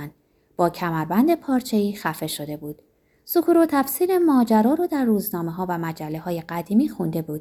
با کمربند پارچه‌ای خفه شده بود و تفسیر ماجرا رو در روزنامه ها و مجله های قدیمی خونده بود.